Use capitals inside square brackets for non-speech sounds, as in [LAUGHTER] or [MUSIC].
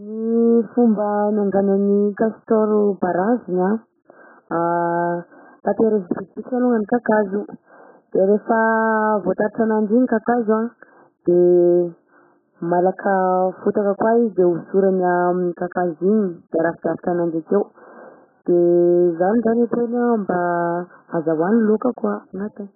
Ny fomba ananganan'ny castor barage-ny anh, [HESITATION] tateriny sibitibitika alongany ny kakazo de rehefa voatatitra ananjy igny kakazo anh de malaka fotaka koa izy de hosorany am'kakazo igny de arafidrafitrananjy akeo, de zany zany ataony anh mba azahoany laoka koa agnatiny.